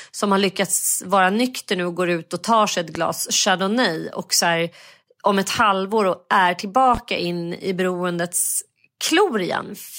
som har lyckats vara nykter nu och går ut och tar sig ett glas Chardonnay och så här, om ett halvår och är tillbaka in i beroendets klor igen.